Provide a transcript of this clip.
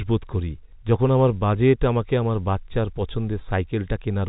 বোধ করি যখন আমার বাজেট আমাকে আমার বাচ্চার পছন্দের সাইকেলটা কেনার